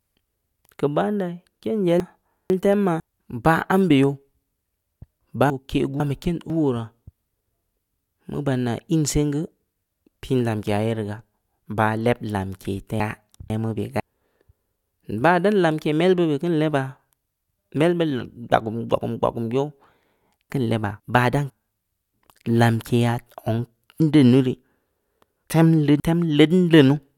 keu baahn daa, ken yeln tem ya, baah ambe youw, baaan beh ken oo keh guu oo raa, mu baan yaa, ken iin sen geu, oiin lamkeya ye rii gaa, baah leb lamke temu beh gaa, baah dan lamke mel beu beh keun lebaa, mel beu gbogum-gbogum-gbogum youw, baah dan keun lebaa, lamke ya zong tem leunluen nu rii, tem leudn leunu